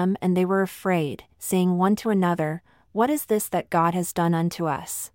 them, and they were afraid, saying one to another, What is this that God has done unto us?